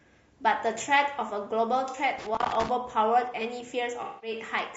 but the threat of a global trade war overpowered any fears of rate hikes